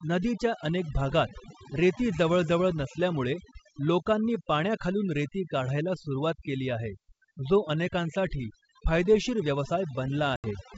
नदीच्या अऩेक भागांत रेती जवळजवळ नसल्यामुळे लोकांनी पाण्याखालून रेती काढायला सुरुवात केली आहे, जो अनेकांसाठी फायदेशीर व्यवसाय बनला आहे.